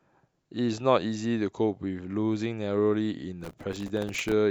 it's not easy to cope with losing narrowly in a Presidential